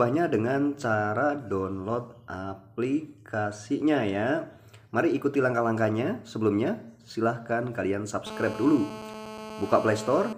merubahnya dengan cara download aplikasinya ya. Mari ikuti langkah-langkahnya. Sebelumnya silahkan kalian subscribe dulu. Buka Play Store,